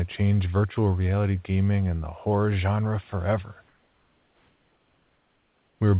to change virtual reality gaming and the horror genre forever. We were